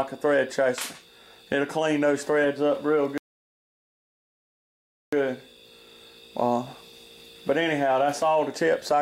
like a thread chaser. It'll clean those threads up real good. Uh, but anyhow, that's all the tips I